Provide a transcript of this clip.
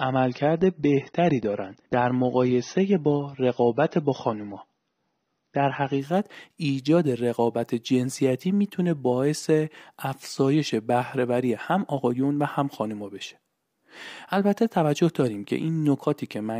عملکرد بهتری دارن در مقایسه با رقابت با خانوما در حقیقت ایجاد رقابت جنسیتی میتونه باعث افزایش بهرهوری هم آقایون و هم خانمها بشه البته توجه داریم که این نکاتی که من